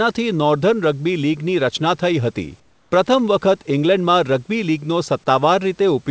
જેનાથી Northern rugby લીગની રચના થઈ હતી, પ્રથમ વખત ઇંગ્લેન્ડમાં રગ્બી લીગનો સત્તાવાર રીતે